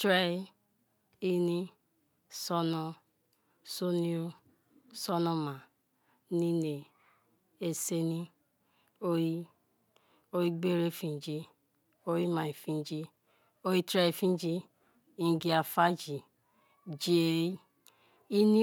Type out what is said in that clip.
tre, ini, sono, sonio, sonoma, nine, esini, oye; oye gberi fingi, oye mai fingi, oye tre fingi, igia fa jei, jei,